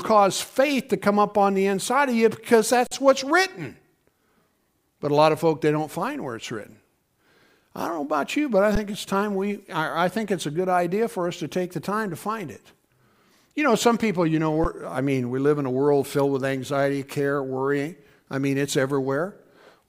cause faith to come up on the inside of you because that's what's written. But a lot of folk, they don't find where it's written. I don't know about you, but I think it's time we, I think it's a good idea for us to take the time to find it. You know, some people, you know, I mean, we live in a world filled with anxiety, care, worrying. I mean, it's everywhere.